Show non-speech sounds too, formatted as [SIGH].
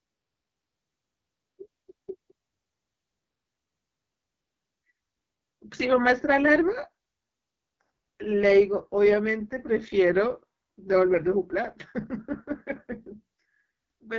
Si me muestra alarma, le digo, obviamente prefiero devolverle su plata. [LAUGHS] Pero